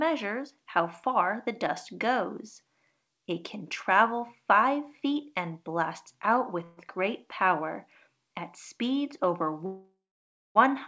measures how far the dust goes. It can travel five feet and blasts out with great power at speeds over 100